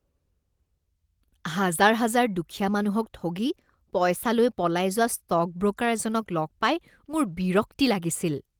হাজাৰ হাজাৰ দুখীয়া মানুহক ঠগি পইচা লৈ পলাই যোৱা ষ্টক ব্ৰকাৰ এজনক লগ পাই মোৰ বিৰক্তি লাগিছিল।